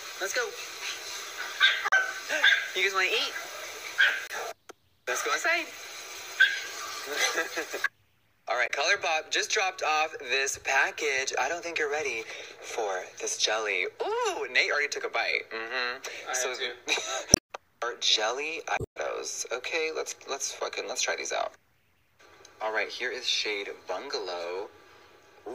Let's go. You guys want to eat? Let's go inside. ColourPop just dropped off this package. I don't think you're ready for this jelly. Ooh, Nate already took a bite. Mm-hmm. I so, jelly eyeshadows. Okay, let's let's fucking let's try these out. All right, here is shade Bungalow. Ooh,